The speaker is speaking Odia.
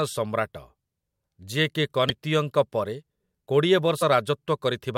ସମ୍ରାଟ, ଯିଏ କି ଦ୍ୱିତୀୟଙ୍କ ପରେ କୋଡ଼ିଏ ବର୍ଷ ରାଜତ୍ୱ କରିଥିବା